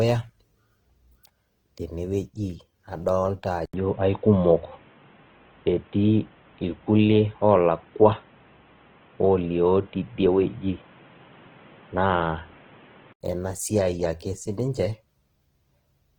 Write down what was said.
tenewueji. Adolta ajo aikumok. Etii irkulie olakwa olio tidieweji. Naa enasiai ake sininche,